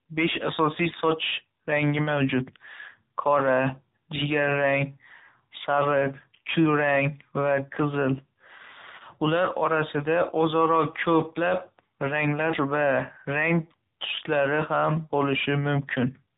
besh asosiy soch rangi mavjud. Qora, jigar rang, sariq, kulrang va qizil. Ular orasida o‘zaro ko‘plab ranglar va rang tuslari ham bo‘lishi mumkin